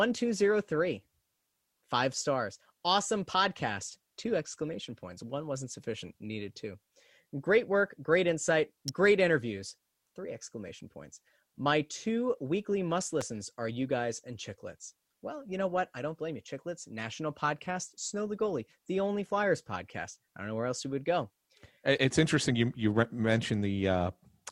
two zero three, five stars. Awesome podcast. Two exclamation points. One wasn't sufficient. Needed two. Great work. Great insight. Great interviews. Three exclamation points. My two weekly must listens are you guys and Chiclets. Well, you know what? I don't blame you. Chiclets, national podcast, Snow the Goalie, the only Flyers podcast. I don't know where else you would go. It's interesting you you re- mentioned the uh,